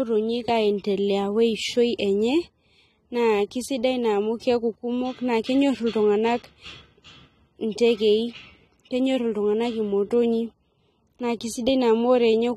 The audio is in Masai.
motonyu aendelea oishoo enye. Naa kesidai naa amu keaku kumook naa kenyoor ltung'anak tekeii. Keenyor ltung'anak motonyii naa kesidai amu ore ninye